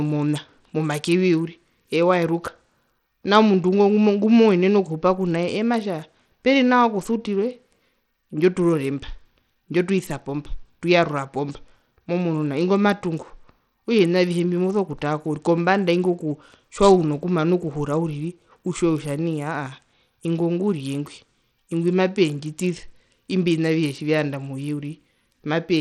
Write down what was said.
mo mona make woye uriri eye waeruka nao omundu ngo ngumoenene kuhupa punaye eye matja peri nawa kosutirwe indjo turore mba indjo twisapo mba tuyarurapo mba momunu nao ingo matungu okutja ovina avihe mbi moso kutaako uriri kombanda ingo ku tjiwazu nokumana okuhura uriri utjiwe kutja nai haa haa ingwi onguriye ngwi ingwi mapeya endjitiza imbio vina avihe tjivyaanda mouye uriri maeya